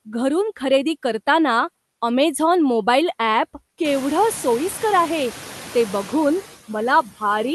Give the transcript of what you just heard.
घरून खरेदी करताना अमेझॉन मोबाईल अॅप केवढं सोयीस्कर आहे ते बघून मला भारी